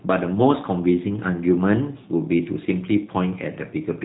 but the most convincing argument would be to simply point at the bigger